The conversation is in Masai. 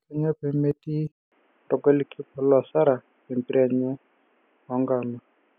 Kanyoo pemetii orgolikipa loosara empira enye oonkama